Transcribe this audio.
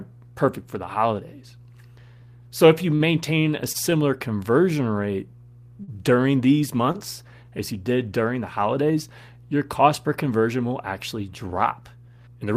perfect for the holidays. So if you maintain a similar conversion rate during these months as you did during the holidays, your cost per conversion will actually drop. And the